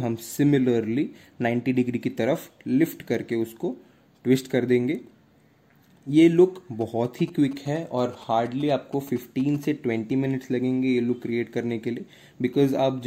हम similarly 90 degree की तरफ लिफ्ट करके उसको ट्विस्ट कर देंगे ये लुक बहुत ही क्विक है और हार्डली आपको 15 से 20 मिनट्स लगेंगे ये लुक क्रिएट करने के लिए बिकॉज आप